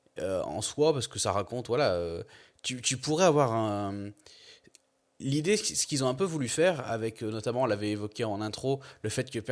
Euh, en soi parce que ça raconte voilà tu, pourrais avoir un L'idée, ce qu'ils ont un peu voulu faire, avec notamment, on l'avait évoqué en intro, le fait que